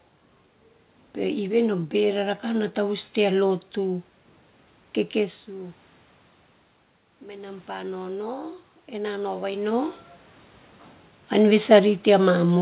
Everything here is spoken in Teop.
o event o bera rakaha na tavus tea lotu kekesu. Menam pa naono, ena nau vai nao, o annivesary tea mamo`on,